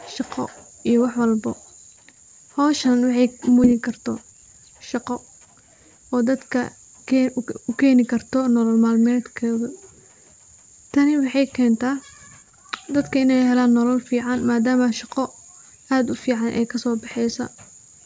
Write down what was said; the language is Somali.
shaqo iyo waxwalbo howshani waxay keni karto shaqo oo dadka ukeni karto nolol malmadkoda, tani waxay kenta dadka inay helan nolol fican madam oo shaqo oo aad ufican aay kasobexeyso.